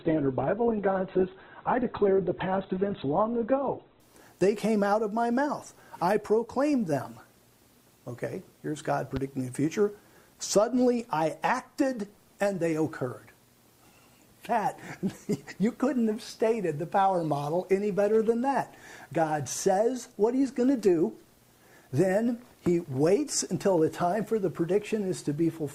Standard Bible, and God says, I declared the past events long ago. They came out of my mouth. I proclaimed them. Okay, here's God predicting the future. Suddenly I acted and they occurred. That, you couldn't have stated the power model any better than that. God says what he's going to do, then he waits until the time for the prediction is to be